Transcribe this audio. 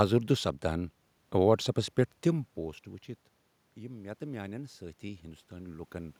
آزردہ سپدان WhatsApp پیٹھ تم پوسٹ وٕچھتھ یم مےٚ تہٕ میانین سٲتھی ہنٛدوستٲنۍ لوٗکن